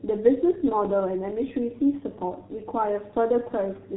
the business model and administrative support require further clarifications